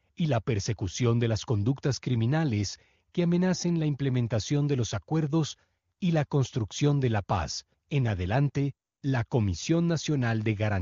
y la persecución de las conductas criminales que amenacen la implementación de los acuerdos y la construcción de la paz, en adelante la Comisión Nacional de